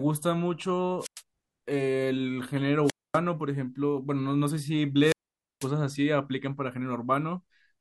gusta mucho el género urbano, por ejemplo. Bueno, no, no sé si Bless cosas así aplican para género urbano,